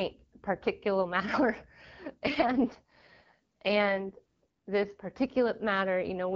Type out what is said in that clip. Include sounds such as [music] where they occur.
particulate matter [laughs] and and this particulate matter, you know, we